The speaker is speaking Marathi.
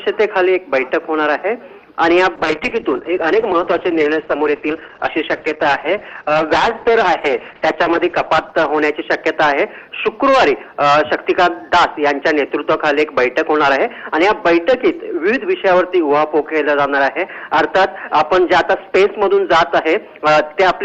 अध्यक्षतेखाली एक बैठक होणार आहे आणि या बैठकीतून एक अनेक महत्वाचे निर्णय समोर येतील अशी शक्यता आहे व्याज दर आहे त्याच्यामध्ये कपात होण्याची शक्यता आहे शुक्रवारी शक्तिकांत दास यांच्या नेतृत्वाखाली एक बैठक होणार आहे आणि या बैठकीत विविध विषयावरती उहापोह केला जाणार आहे अर्थात आपण जे आता स्पेसमधून जात आहे ते आपले